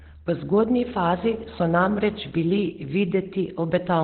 V zgodnji fazi so namreč bili videti obetavno!